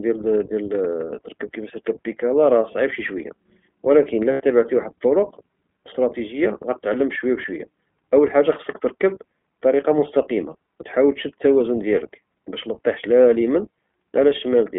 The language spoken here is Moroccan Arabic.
ديال كفاش تركب بيكالا صعيب شي شوية ولكن الى تبعتي واحد الطرق استراتيجية غتعلم شوي بشوية اول حاجة خاصك تركب بطريقة مستقيمة او تحاول تشد التوازن ديالك باش مطيحش لا اليمين لا على الشمال